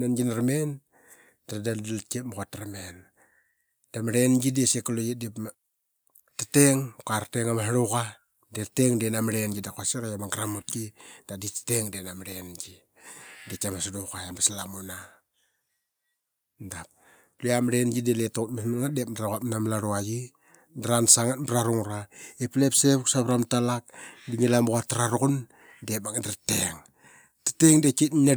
nangina ra men, dara dalolalki ip ma quata ramen. Dap ma rlengi de sika luqe ta teng, kua ra teng ama sarluga. De ra teng de nama arlengi quasiki i ama gramutki dip ta teng de nama arlengi diip lep ta gutmas matki diip magat da ra quap manama larluaqi dransa ngat ba raru ngara ip lep sevup savra ma talak da ngi lu ama quata i ra rugan. Magat dara teng, ta teng di qati ngi narli